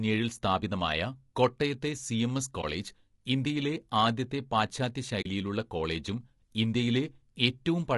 പതിനേഴില്‍ സ്ഥാപിതമായ കോട്ടയത്തെ CMS college, ഇന്ത്യയിലെ ആദ്യത്തെ പാശ്ചാത്യ ശൈലിയിലുള്ള കോളേജും ഇന്ത്യയിലെ ഏറ്റവും